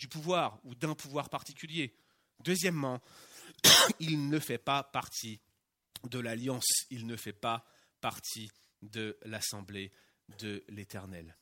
du pouvoir ou d'un pouvoir particulier. Deuxièmement, il ne fait pas partie de l'alliance, il ne fait pas partie de l'assemblée de l'Éternel.